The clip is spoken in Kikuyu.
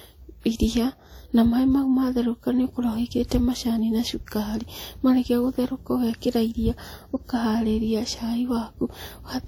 iria, na maĩ mau matherũka nĩũkoragũo wĩkĩrĩte macani na cukari, marĩkia gũtherũka ũgekĩra iria, ũkaharĩria cai waku,